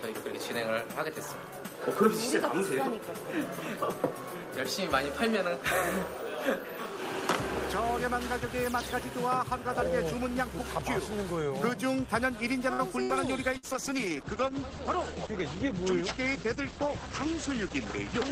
저희 그렇게 진행을 하게 됐습니다. 어, 그럼 진짜 남으세요? 열심히 많이 팔면은 저렴한 가격에 맛까지 좋아 하루가 다르게 주문량 폭주. 그중 단연 1인자로 굴릴만한 음. 요리가 있었으니 그건 바로 그러니까 이게 뭐예요? 중식계의 대들보 탕수육인데요.